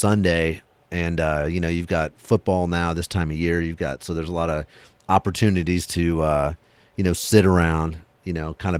Sunday, and uh, you know you've got football now this time of year. You've got so there's a lot of opportunities to uh, you know sit around, you know, kind